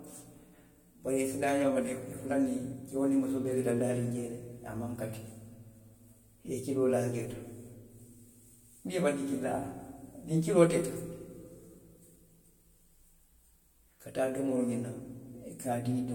i si la ňeŋo kono, i fuloo, keo niŋ musoo bee ye tara laariŋ jee, amaŋ kati. I ye kiloo laa jee to. niŋ i ye i bandii kili laa la. niŋ kiloo teeta. i ka taa domoo ňiniŋ naŋ. i ka a dii i